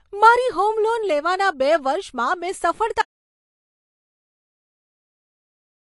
મારી home loan લેવાના બે વર્ષમાં મેં સફળતાપૂર્વક